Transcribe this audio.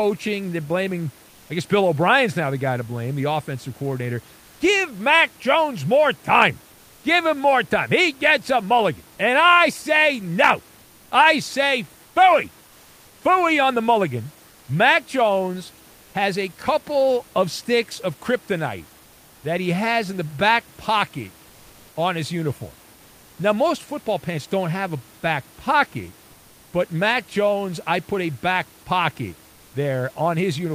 coaching. They're blaming, I guess Bill O'Brien's now the guy to blame, the offensive coordinator. Give Mac Jones more time. Give him more time. He gets a mulligan. And I say no. I say fooey. Fooey on the mulligan. Mac Jones has a couple of sticks of kryptonite that he has in the back pocket on his uniform. Now, most football pants don't have a back pocket, but Mac Jones, I put a back pocket there on his